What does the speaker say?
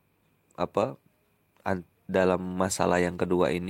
apa an, dalam masalah yang kedua ini